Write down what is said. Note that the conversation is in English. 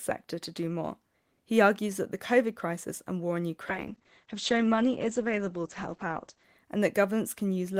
sector to do more. He argues that the COVID crisis and war in Ukraine have shown money is available to help out and that governments can use